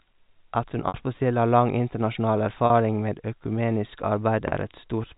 At hun attpåtil har lang internasjonal erfaring med økumenisk arbeid er et stort